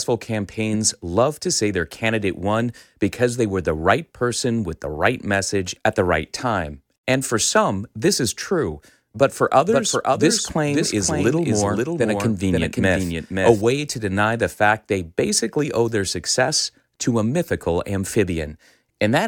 campaigns love to say their candidate won because they were the right person with the right message at the right time. And for some, this is true. But for others, this claim is little more than a convenient myth, a way to deny the fact they basically owe their success to a mythical amphibian. And that